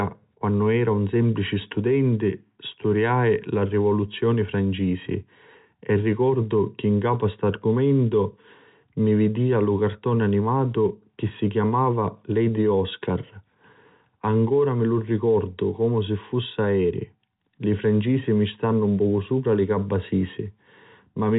quannu era un semplici studenti, sturiai la Rivoluzioni Francisi. E ricordu chi 'n capu a st'argumentu mi vidia un cartuni animatu chi si chiamava Ledy Oscar. Ancora mi lu ricordu comu si fussi aeri. Li francisi mi stannu un pocu supra li cabbasisi ma mi